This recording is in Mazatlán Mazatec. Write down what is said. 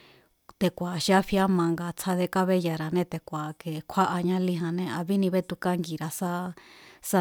te̱ku̱a̱ xi áfie áma nga tsjáde kábéyara̱ané te̱ku̱a̱ ke kjúá'aña líjanné a̱beni betukángira̱ sá sá